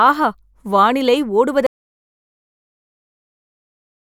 ஆஹா, வானிலை ஓடுவதற்கு